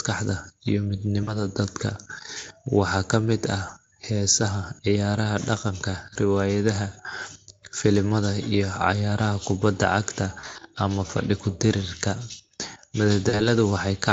maskaxda, iyo midnimada dadka. Waxaa ka mid ah heesaha, ciyaaraha dhaqanka, riwaayadaha, filimada, iyo cayaaraha kubbadda cagta ama fadhi-ku-dirirka. Madadaaladu waxay ka